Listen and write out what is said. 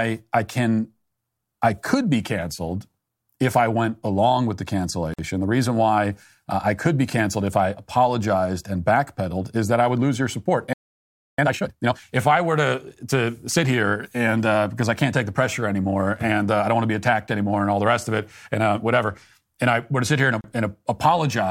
I can, I could be canceled if I went along with the cancellation. The reason why uh, I could be canceled if I apologized and backpedaled is that I would lose your support, and I should. You know, if I were to to sit here and uh, because I can't take the pressure anymore, and uh, I don't want to be attacked anymore, and all the rest of it, and uh, whatever, and I were to sit here and, and apologize